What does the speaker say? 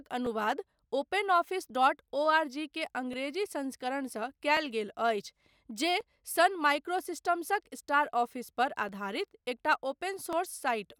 अनुवाद OpenOffice dot O R G के अङ्ग्रेजी संस्करणसँ कयल गेल अछि, जे सन माइक्रोसिस्टम्सक स्टारऑफिस पर आधारित एकटा ओपन सोर्स साइट